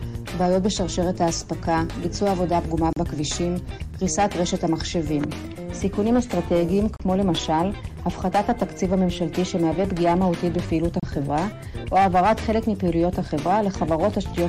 בעיות בשרשרת האספקה, ביצוע עבודה פגומה בכבישים, קריסת רשת המחשבים. סיכונים אסטרטגיים כמו למשל הפחתת התקציב הממשלתי שמהווה פגיעה מהותית בפעילות החברה, או העברת חלק מפעילויות החברה לחברות תשתיות